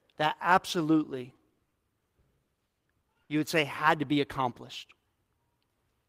that absolutely you would say had to be accomplished.